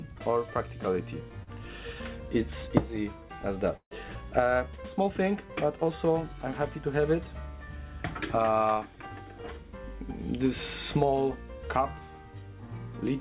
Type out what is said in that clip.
or practicality it's easy as that uh, small thing but also I'm happy to have it uh, this small cup lid